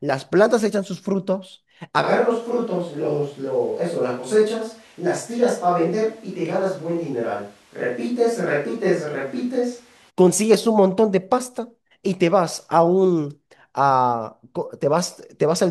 las plantas echan sus frutos, agarras los frutos, los, lo, eso, las cosechas, las tiras para vender y te ganas buen dineral. Repites, repites, repites, consigues un montón de pasta y te vas a un a- co- te vas, te vas al